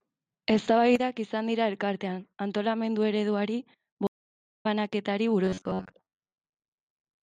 Eztabaidak izan dira Elkartean, antolamendu ereduari, banaketari buruzkoak.